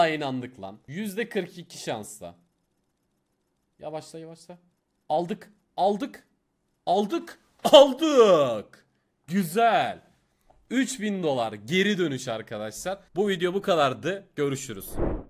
inandık lan. %42 şansla. Yavaşla yavaşla. Aldık. Aldık. Aldık. Aldık. Güzel. 3000 dolar geri dönüş arkadaşlar. Bu video bu kadardı. Görüşürüz.